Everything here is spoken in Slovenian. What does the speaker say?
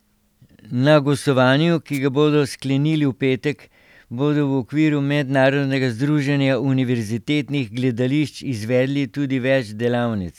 Na gostovanju, ki ga bodo sklenili v petek, bodo v okviru mednarodnega združenja univerzitetnih gledališč izvedli tudi več delavnic.